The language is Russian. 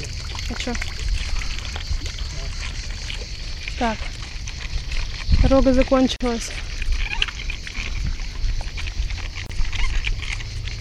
А что? Так, дорога закончилась.